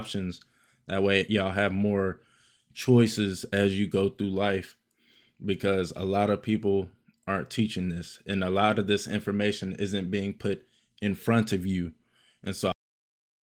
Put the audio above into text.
options. That way, y'all have more choices as you go through life because a lot of people aren't teaching this and a lot of this information isn't being put in front of you. And so, I